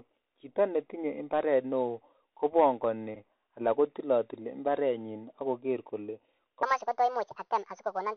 chito imbaret neo kobongoni ala killotil imparet nyin ak korer kole komosi ko to imuch atem asikokonon